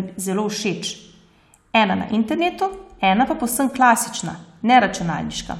zelo všeč, ena na internetu, ena pa povsem klasična, neračunalniška.